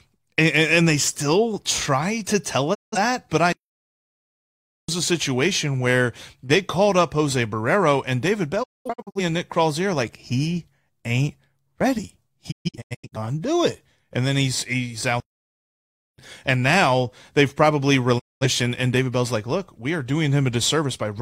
and, and, they still try to tell that, but I was a situation where they called up Jose Barrero and David Bell was probably in Nick Krall's ear, like, he ain't ready. He ain't gonna do it and then he's he's out and now they've probably relinquished and, and david bell's like look we are doing him a disservice by